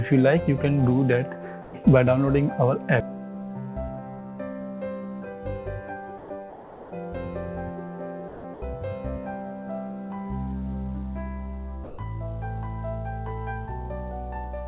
if you like, you can do that by downloading our app.